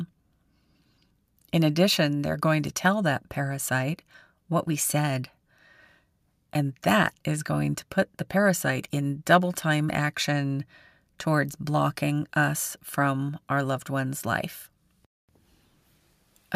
In addition, they're going to tell that parasite what we said. And that is going to put the parasite in double time action towards blocking us from our loved one's life.